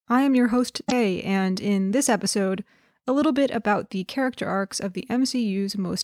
I am your host, TK, and in this episode, a little bit about the character arcs of the MCU's most